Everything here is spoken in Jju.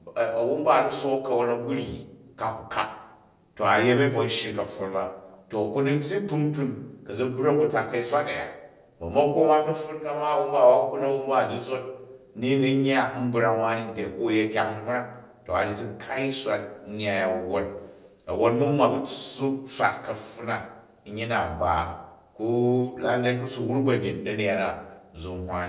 Awumba a̱ru̱ sook kawon a̱ ku ryi ka ku kap to uyemi bvu u shyi kapfun ba. To kuni byyi kpuntun ku̱ zi bra̱k bu taka̱i swat a̱ya. Maimako ma ka̱pfun ka ma a̱wumba, a̱ wa kun a̱wu̱mba di zot, ni n ni n yya n ni brang nde ku wu yet kyang dimrang. To a ryi zi kai swat nnyyai ya wwon, a̱wwon u̱ mu nwwa bu tssup swat kapfun na, nyyi na ba lallei ku si wruk ba njit u diniya na, ba zi nwwa